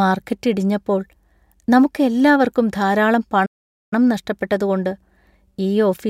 market ഇടിഞ്ഞപ്പോൾ നമുക്കെല്ലാവർക്കും ധാരാളം പണം നഷ്ടപ്പെട്ടതുകൊണ്ട് ഈ